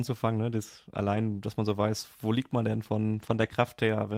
anzufangen. Ne? Das, allein, dass man so weiß, wo liegt man denn von, von der Kraft her?